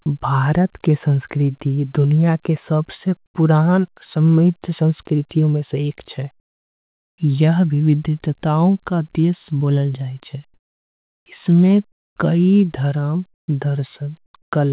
भारत के संस्कृति दुनिया के सबसे पुरान समृद्ध। संस्कृति में से एक हे यह विविधता के संस्कृति। बोले जाये छे एमे कई धर्म कला